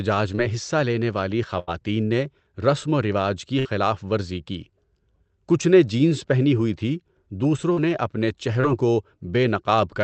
احتجاج میں حصہ لینے والی خواتین نے رسم و رواج کی خلاف ورزی کی، کچھ نے جینز پہنی ہوئی تھی، دوسروں نے اپنے چہروں کو بے نقاب کر